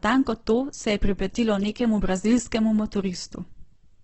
Natanko to se je pripetilo nekemu brazilskemu motoristu.